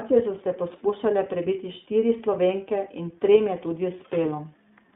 so se poskušale prebiti štiri Slovenke in trem je tudi uspelo.